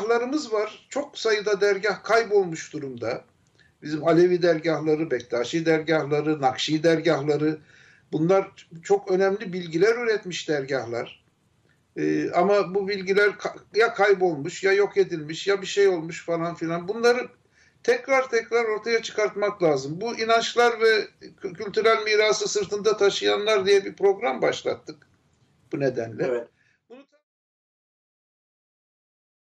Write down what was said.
dergahlarımız var. Çok sayıda dergah kaybolmuş durumda. Bizim Alevi dergahları, Bektaşi dergahları, Nakşi dergahları bunlar çok önemli bilgiler üretmiş dergahlar. E, ama bu bilgiler ya kaybolmuş ya yok edilmiş ya bir şey olmuş falan filan. Bunları tekrar tekrar ortaya çıkartmak lazım. Bu inançlar ve kültürel mirası sırtında taşıyanlar diye bir program başlattık bu nedenle. Evet. Bunu ta 2014'te biz inançlar ve müzikleri